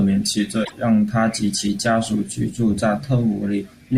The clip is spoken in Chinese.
免其罪，让他及其家属居住在吞武里，